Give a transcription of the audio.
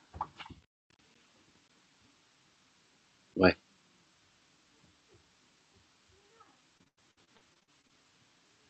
Ouais.